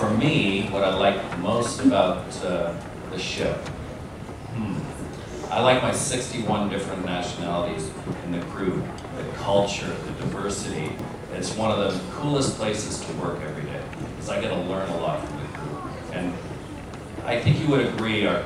me, what I like most about uh, the show, hmm, I like my 61 different nationalities culture, the diversity. It's one of the coolest places to work every day because I get to learn a lot from the crew. And I think you would agree our